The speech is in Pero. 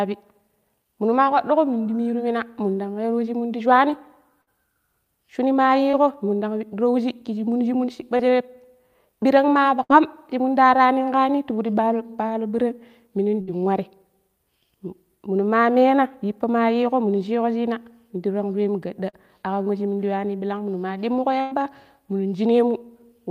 shaabi minu ma kpaduko mindu miru mina minun dang kerowe shi minda swani, shuni mayiko minun dang pidiro wuji kiji minu shiminu shiba shereb ɓiran ma kam she munar hara ninga nim ti bidi ballo ɓirang minidin warri. muni ma wenna yippa ma yigo munu shu washina mundu ran ruwa mu gaɗa akkam wai shi munda yuwani ɓillang muni ma ɗimigo yamba munin shina mu wu